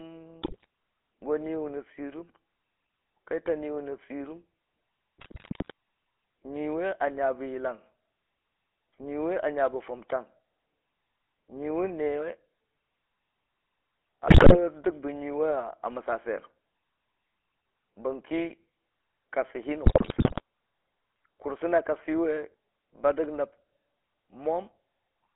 go ni wun nəu sirəm, kaitə ni wu nən sirəm nyuiiwe ə nyəbə yəlləng nyuiiwe a nyəbə fumtəng nyuii we neewə a dəg bə nyuii we a mədə swiyer bərki kasi hi nən kusang kusan a kasiyu we bə dəg nəb mwəm